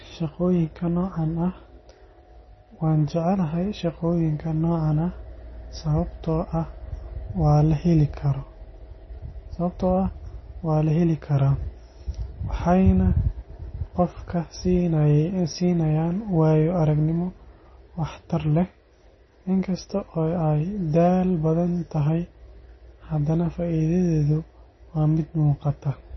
shaqooyinka nocan ah, sababto ah waa la heeli karaa waxayna qofka siinayan waayo aragnimo wax tar leh inkasto ay daal badan tahay hadana faaidadeeda waa mid muuqata